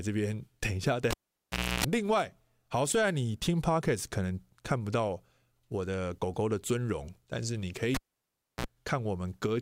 这边，等一下带另外，好，虽然你听 Pockets 可能看不到我的狗狗的尊容，但是你可以看我们隔